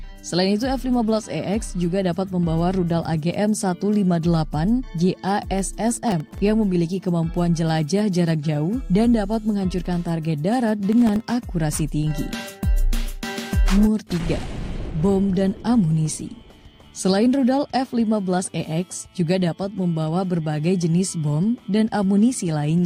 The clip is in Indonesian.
Selain itu, F-15EX juga dapat membawa rudal AGM 158 JASSM yang memiliki kemampuan jelajah jarak jauh dan dapat menghancurkan target darat dengan akurasi tinggi. Nomor 3. Bom dan amunisi Selain rudal F-15EX, juga dapat membawa berbagai jenis bom dan amunisi lainnya.